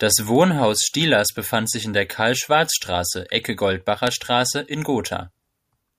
Das Wohnhaus Stielers befand sich in der Karl-Schwarz-Straße, Ecke Goldbacher Straße, in Gotha.